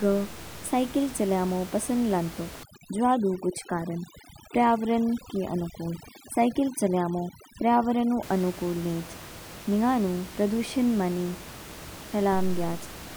ग साइकिल चलयामु पसंद लांतोक, जवा दू कुछ कारण। पर्यावरण के अनुकूल, साइकिल चलयामु पर्यावरण उ अनुकूल नीच, निंगानु प्रदूषण मानी फैलामग्याच,